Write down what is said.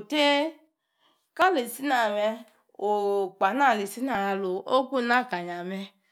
tei kalun si na mme oku aloku inakanya mma